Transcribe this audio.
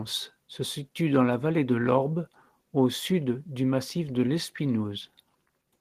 se situe dans la vallée de l'Orb, au sud du massif de l'Espinouse.